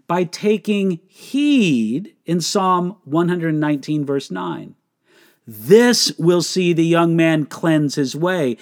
by taking heed in Psalm 119, verse 9. This will see the young man cleanse his way,